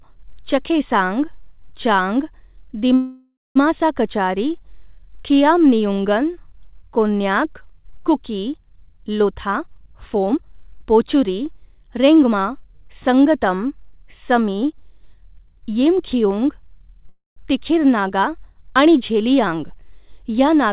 चखेसांग, चांग, दिमासा कचारी, खियामनिउन्गन, कोन्याक, कुकी, लोथा, फोम, पोचुरी, रेंगमा, संगतम, समी, यिमखिउंग, तिखिर नागा आणि झेलियांग, ह्या